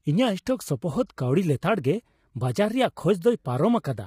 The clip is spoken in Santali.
ᱤᱧᱟᱹᱜ ᱥᱴᱚᱠ ᱥᱚᱯᱚᱦᱚᱫ ᱠᱟᱹᱣᱰᱤ ᱞᱮᱛᱟᱲᱜᱮ ᱵᱟᱡᱟᱨ ᱨᱮᱭᱟᱜ ᱠᱷᱚᱡ ᱫᱚᱭ ᱯᱟᱨᱚᱢ ᱟᱠᱟᱫᱟ ᱾